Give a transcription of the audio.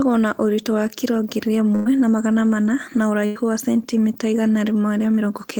na ũritũ wa kilo ngiri ĩmwe na magana mana na ũraihu wa sentimita 194